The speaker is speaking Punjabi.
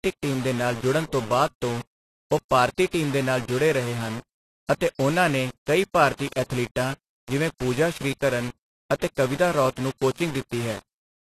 ਟੀਮ ਦੇ ਨਾਲ ਜੁੜਣ ਦੇ ਬਾਅਦ ਤੋਂ ਉਹ ਭਾਰਤੀ ਟੀਮ ਦੇ ਨਾਲ ਜੁੜੇ ਰਹੇ ਹਨ ਅਤੇ ਉਨ੍ਹਾਂ ਨੇ ਕਈ ਭਾਰਤੀ ਐਥਲੀਟਾਂ ਜਿਵੇਂ ਪੂਜਾ ਸ਼੍ਰੀਧਰਨ ਅਤੇ ਕਵਿਤਾ ਰਾਉਤ ਨੂੰ ਕੋਚਿੰਗ ਦਿੱਤੀ ਹੈ।